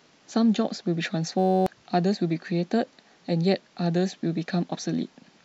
some jobs will be transformed others will be created and yet others will become obsolete